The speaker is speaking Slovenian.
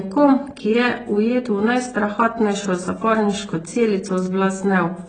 nekom, ki je, ujet v najstrahotnejšo zaporniško celico, zblaznel.